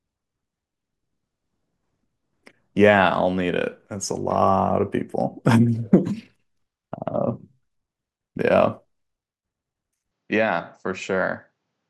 Yeah, I'll need it. That's a lot of people. Uh, yeah. Yeah, for sure.